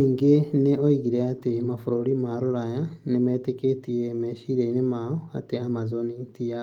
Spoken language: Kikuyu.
Ningĩ nĩ oigire atĩ mabũrũri ma Rũraya "nĩ metĩkĩtie meciria-inĩ mao" atĩ Amazon ti ya